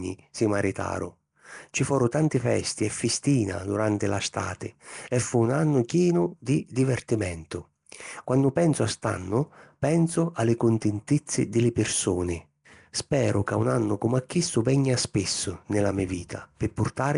si maritaru. Ci foru tanti festi e fistina duranti la stati e fu un annu chinu di divertimentu. Quannu pensu a st'annu, pensu a li cuntintizzi di li pirsuni. Speru ca un annu comu a chissu vegna spissu nni la me vita pi purtari